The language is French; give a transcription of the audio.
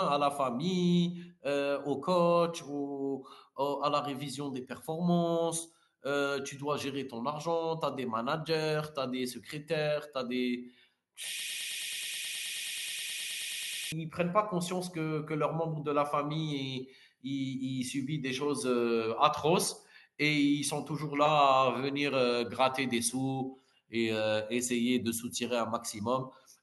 à la famille, heu, au coach, au au à la révision des performances, heu, tu dois gérer ton argent, tu as des managers, tu as des secrétaires, tu as des c'est, ils prennent pas conscience que que leurs membres de la famille, ils ils ils subissent des choses, heu, atroces et ils sont toujours là à venir euh, gratter des sous et euh, essayer de soutirer un maximum.